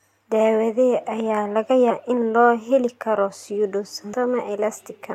Daawadee ayaa laga in loo heli karo pseudoxanthoma elasticum?